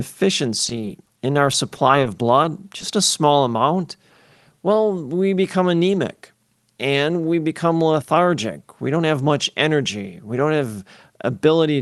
deficiency in our supply of blood, just a small amount, well, we become anemic and we become lethargic. We don't have much energy. We don't have ability